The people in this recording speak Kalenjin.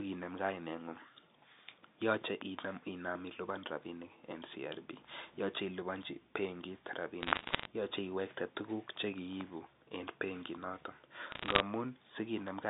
kinem kainengung yoche inam ilipan rabinik en CRB yoche ilipanji benkit rabisiek yoche iwekte tuguk Che kiibu en benkinoto ngamun si kinem